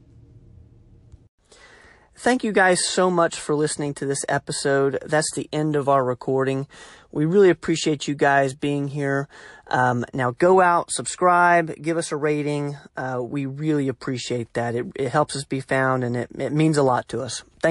Thank you guys so much for listening to this episode. That's the end of our recording. We really appreciate you guys being here. Um, now go out, subscribe, give us a rating. Uh, we really appreciate that. It, it helps us be found and it, it means a lot to us. Thanks